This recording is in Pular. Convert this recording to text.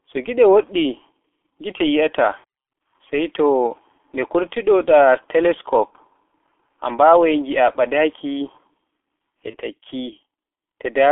so geɗe woɗɗi gite yi'iata, sai to nde kuutorto-ɗaa teleskop, a mbawaai ngiia ɓadaaki e takki ta